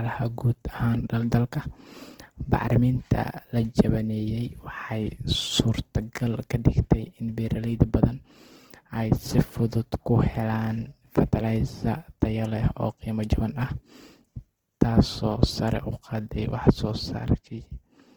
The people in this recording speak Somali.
dhaqalaha guud ahaan dalka. bacariminta la jabiney aya wexey surto gal ka dhigte in beraleyda helaan ferterlizers tayo leh o qimo jaban ah, tasoo sara u qade wax soo sarka